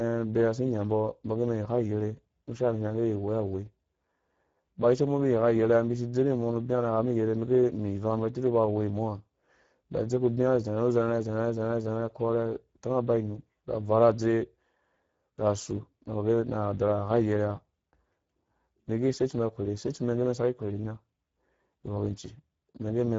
abea asi inyambɔ umbɔ agemen igha iyerhe ni isha age umɛn iwoi awoi aba ayisa mbi igha iyerhea umbi asi idzembi umi nu ubera aghabi iyerha age ni ivanga umbi tirhi aba awoi mɔa umbi adzeku bia azarhu-zherhe zerha-zerha zerhe zerha akore atɔng abang inu azia vara dze na su na aɔrha gha iyerhea nige se utsu mbi akorhe use utsumba ge asaka korhe nimia ingwe kici uge umen